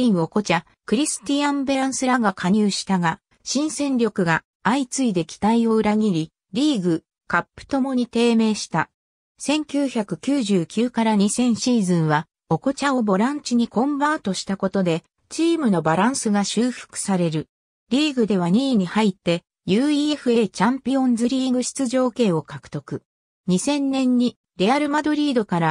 ィン・オコチャ、クリスティアン・ベランスらが加入したが、新戦力が相次いで期待を裏切り、リーグ、カップともに低迷した。1999から2000シーズンは、オコチャをボランチにコンバートしたことで、チームのバランスが修復される。リーグでは2位に入って、UEFA チャンピオンズリーグ出場権を獲得。2000年にレアル・マドリードから